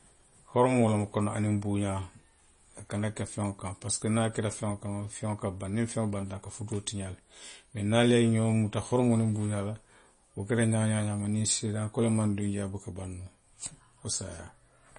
lahoromoo le kono aniŋ bunňaa. A kana ke feŋo kaŋ parisiko niŋ a keta feŋo kaŋ, feŋo ka baŋ ne, niŋ feŋo banta a ka futuo tiňaa le. Mee niŋ ali ňoo muta horomoo niŋ bunňaa la, wo keta ňaa woo ňaa ňaama niŋ seetaane koleŋ maŋ duŋ jee, a buka baŋ noo, fo saayaa.